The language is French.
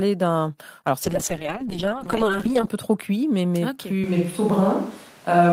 d'un. Alors, c'est de la céréale déjà, hein, comme un riz un peu trop cuit, mais, mais, mais plutôt brun. qu'on